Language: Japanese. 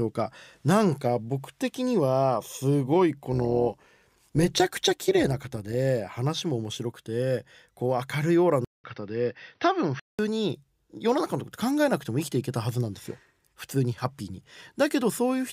ょうかなんか僕的には、すごいこの、めちゃくちゃ綺麗な方で、話も面白くて、こう明るいオーラのある方で、多分普通に世の中のこと考えなくても生きていけたはずなんですよ。普通にハッピーにだけどそういう